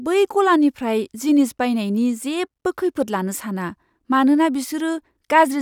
बै गलानिफ्राय जिनिस बायनायनि जेबो खैफोद लानो साना, मानोना बिसोरो गाज्रि